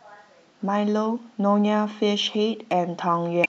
Milo Nonya Fish Head and Tang Yuen